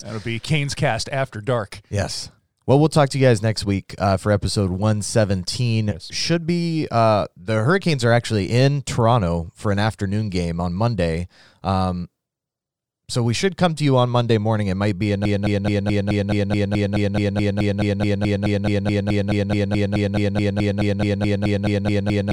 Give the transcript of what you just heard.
That'll be Canes Cast after dark. Yes. Well, we'll talk to you guys next week uh, for episode 117. Yes. Should be uh, the Hurricanes are actually in Toronto for an afternoon game on Monday. Um, so we should come to you on Monday morning. It might be another edition.